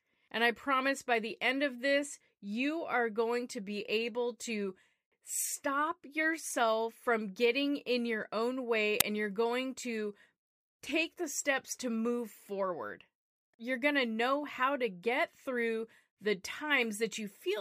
And I promise by the end of this, you are going to be able to stop yourself from getting in your own way and you're going to take the steps to move forward. You're going to know how to get through the times that you feel